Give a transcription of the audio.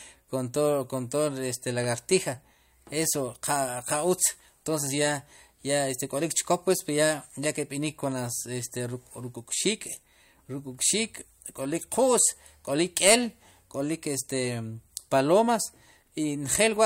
konto, kontod la lagartija eso qa utz ya, ya k'olik chkop pues ya ki'b'inik ruk' wu kxik' k'olik qu's k'olik k'el, k'olik este palomas i njel